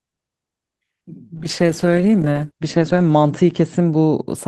Bir şey söyleyeyim mi? Bir şey söyleyeyim mi? Mantıyı kesin bu